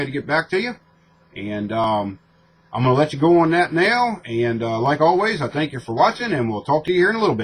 to get back to you. And um, I'm going to let you go on that now. And uh, like always, I thank you for watching, and we'll talk to you here in a little bit.